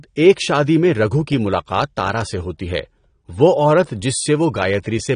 ایک شادی میں، رگھو کی ملاقات تارا سے ہوتی ہے، وہ عورت جس سے وہ گایتری سے